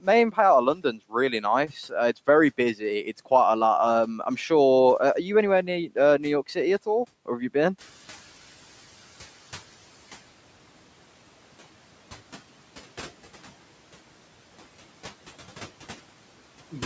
main part of London's really nice. Uh, it's very busy. It's quite a lot. Um, I'm sure. Uh, are you anywhere near uh, New York City at all, or have you been?